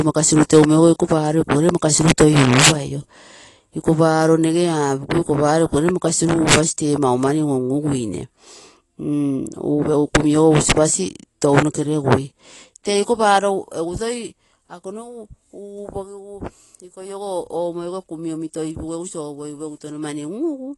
makasine toi uupaio iko paroo nege apokui iko paro ikogere makasiru upagun tee mani nkasi. Upegu kami ogo usipasi tounoke regui tee ikoo paro egu ako nogu upegu ikoi ogo omo iko kami omitoi pugu egu sopoi upegu tono mani ngu ugu